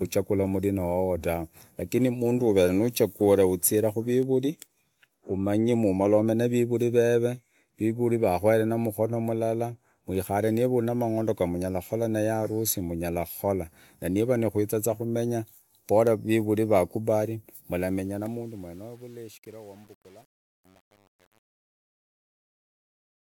kuchagula umurina wowo dawe. Lakini mundu woveya nuchaguri, uzira kuvivuri, umonyi amoloma na ariruri rere, avivuri rakohe numukono mulala, wikare niva oveye, namang'ondo yamanyala kokola naye harusi, mnyala kokhola na niva nukuiza komenya bora avivuri vakubali marumenya numundu oyo vulai shigira wamuvugula mmakono gari malahi ne injira in indai.